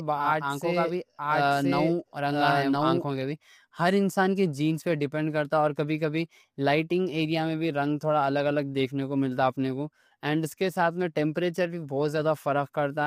آنکھوں کا بھی رنگاں ہیں۔ آنکھوں کے بھی ہر انسان کے جینز پر ڈیپنڈ کرتا ہے اور کبھی کبھی لائٹنگ ایریا میں بھی رنگ تھوڑا الگ الگ دیکھنے کو ملتا ہے۔ اور اس کے ساتھ میں ٹیمپریچر بھی بہت زیادہ فرق کرتا